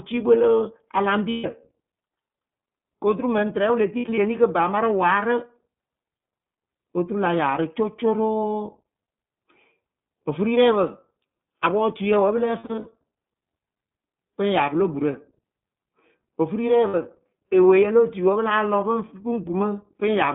wɨcikpɨwe lǝ alaŋbiyǝ koturu mɨŋ tɨrɛ wɨ le pe tikili eni kɨ ba marɨ waarɨ. Oturu la yaarɨ cocoroo ofuri rɛɛpǝ apɔtuyǝ wǝ pɨ lǝ́ǝ fɨ pɨŋ ya pɨ lo gurǝ, ofuri rɛɛpǝ eweyǝ lo otui wǝ pɨ láa lɔ pɨŋ kumɨ pɨŋ ya